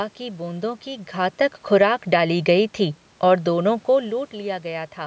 की बूंदों की घातक खुराक डाली गई थी और दोनों को लूट लिया गया था।